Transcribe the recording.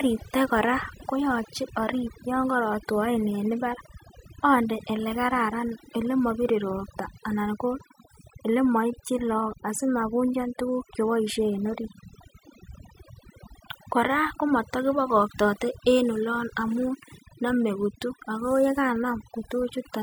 oriptoi Koraa koyoche orip yon kerotwoe en imbar olde ole kararan ole mopire ropta anan ko olemoityin lok asimapunchan tukuk cheboishe en orit. Koraa komoto kipokoktote en olon amun nome kutu ako yekanam kutu ichuton